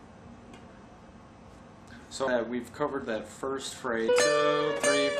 So that, we've covered that first phrase. two, three,